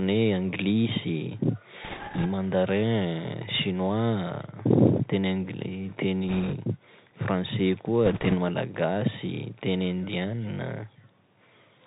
anglisy, mandarin ain, Chinois a, teny nglais- teny français koa, teny Malagasy, teny indiana.